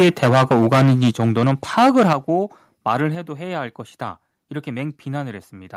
대화가 오가는지 정도는 파악을 하고 말을 해도 해야 할 것이다. 이렇게 맹비난을 했습니다.